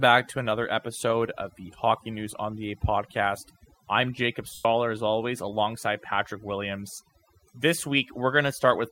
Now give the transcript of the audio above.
back to another episode of the Hockey News on the A podcast. I'm Jacob Stoller, as always, alongside Patrick Williams. This week, we're going to start with